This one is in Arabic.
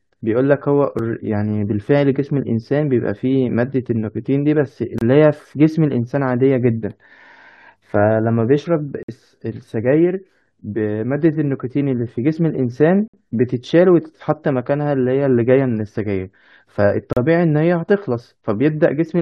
بيقول لك هو الر- يعني بالفعل جسم الإنسان بيبقى فيه مادة النيكوتين دي بس اللي هي في جسم الإنسان عادية جدا فلما بيشرب الس- السجاير ب- مادة النيكوتين اللي في جسم الإنسان بتتشال وتتحط مكانها اللي هي اللي جاية من السجاير فالطبيعي إن هي هتخلص فبيبدأ جسم